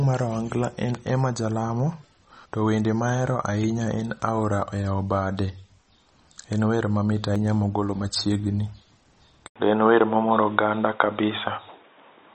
mar ohangla en Emma Jalamo. To wende mahero ahinya en aora oyaw bade. En wer mamit ahinya mogolo machiengni, kendo en wer momoro oganda kabisa